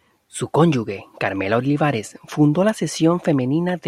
Su cónyuge, Carmela Olivares, fundó la sección femenina del